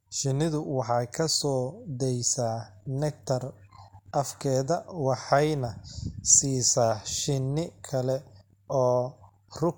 Shinnidu waxay ka soo daysaa nectar afkeeda waxayna siisaa shinni kale oo